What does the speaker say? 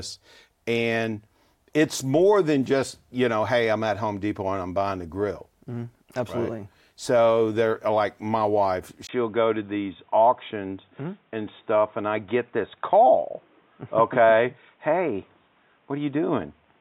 and it's more than just you know, hey, I'm at Home Depot and I'm buying a grill. Mm-hmm. Absolutely. Right? So they're like my wife; she'll go to these auctions mm-hmm. and stuff, and I get this call. Okay, hey, what are you doing?